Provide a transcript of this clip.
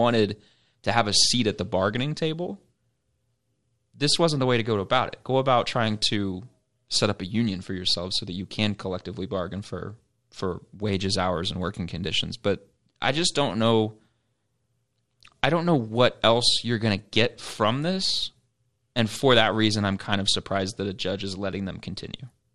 wanted to have a seat at the bargaining table, this wasn't the way to go about it. Go about trying to set up a union for yourselves so that you can collectively bargain for for wages, hours, and working conditions. But I just don't know I don't know what else you're going to get from this and for that reason, I'm kind of surprised that a judge is letting them continue.